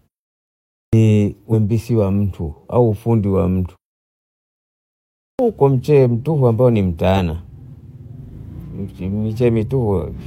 ni wembisi wa mtu au ufundi wa mtu huko mchee mtupu ambao ni mtana, michee mitupu